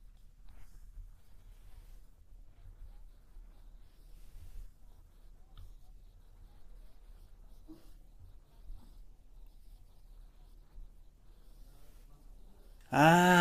Ah,